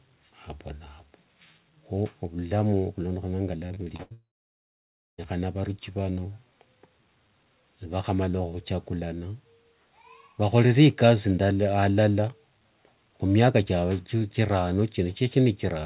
hapo napo. Kho ovulamu khulondekhana nga, phienyekhana varuchi vano, nivakhamala khuvhagulana, vakholere ikasi ndala alala humiaka chirano, senechirano,